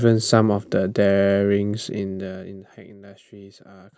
even some of the darlings in the tech industry are